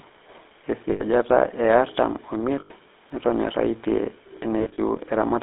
esiajata e aarrtam omiet, netonyoraitia enetiu eramatare